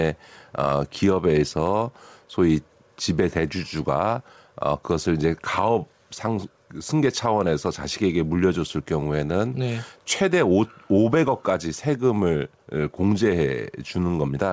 어, 기업에서 소위 지배 대주주가 어, 그것을 이제 가업 상속 그 승계 차원에서 자식에게 물려줬을 경우에는 네. 최대 5, 500억까지 세금을 공제해 주는 겁니다.